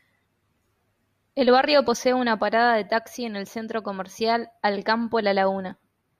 El barrio posee una parada de taxi en el Centro Comercial Alcampo-La Laguna.